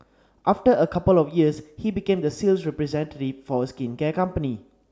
after a couple of years he became the sales representative for a skincare company